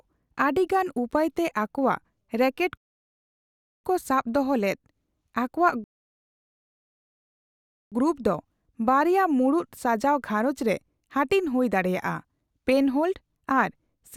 ᱟᱹᱰᱤᱜᱟᱱ ᱩᱯᱟᱹᱭᱛᱮ ᱟᱠᱚᱣᱟᱜ ᱨᱮᱠᱮᱴᱚᱠ ᱥᱟᱵ ᱫᱚᱦᱚ ᱞᱮᱫ, ᱟᱠᱚᱣᱟᱜ ᱜᱨᱤᱯ ᱫᱚ ᱵᱟᱨᱭᱟ ᱢᱩᱲᱩᱛ ᱥᱟᱡᱟᱣ ᱜᱷᱟᱨᱚᱸᱡᱽ ᱨᱮ ᱦᱟᱹᱴᱤᱧ ᱦᱩᱭ ᱫᱟᱲᱮᱭᱟᱜᱼᱟ, ᱯᱮᱱᱦᱳᱞᱰ ᱟᱨ